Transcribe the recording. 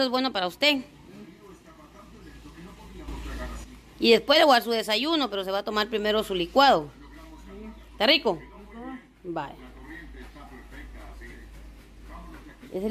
es bueno para usted. Y después le voy a su desayuno, pero se va a tomar primero su licuado. ¿Está rico? Vale. Ese